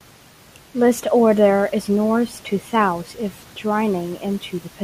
List order is north to south if draining into the